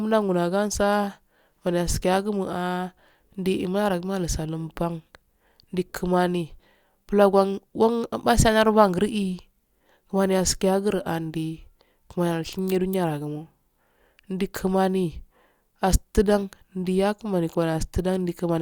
kamagulsagumsaa, kimaniya yagumoa ndi'igimaro mulsalmumba ndi kimanit bulaguwan gun basiyagunbanganyai kimaniyaskiyagunandi kimaniyashinga nyingariagun ndi kimani astudan ndi yakiman kimani astudan ndi yakimani kimaniya astudan ndi ya kamani kimani astudan kimani